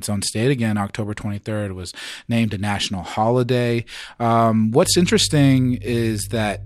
its own state again. October 23rd was named a national holiday. Um, what's interesting is that